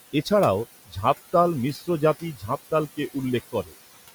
এছাড়াও ঝাঁপ তাল মিশ্র জাতি ঝাঁপ তালকে উল্লেখ করে।